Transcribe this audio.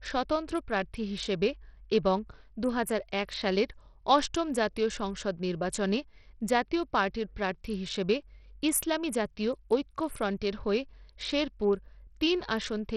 স্বতন্ত্র প্রার্থী হিসেবে এবং দুহাজার এক সালের অষ্টম জাতীয় সংসদ নির্বাচনে জাতীয় পার্টির প্রার্থী হিসেবে ইসলামী জাতীয় ঐক্যফ্রন্টের হয়ে শেরপুর তিন আসন